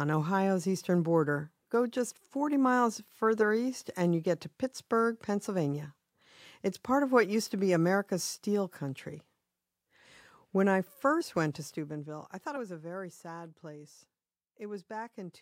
on Ohio's eastern border. Go just 40 miles further east, and you get to Pittsburgh, Pennsylvania. It's part of what used to be America's steel country. When I first went to Steubenville, I thought was a very sad place. It was back in